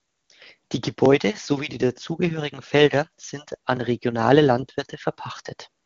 Die Gebäude sowie die dazugehörigen Felder sind an regionale Landwirte verpachtet.